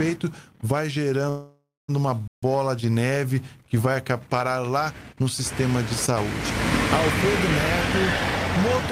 vai gerando uma bola de neve que vai parar lá no sistema de saúde. Alfredo Neto,